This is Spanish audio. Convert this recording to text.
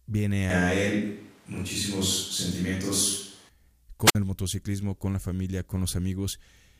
viene a él muchísimos sentimientos con el motociclismo, con la familia, con los amigos.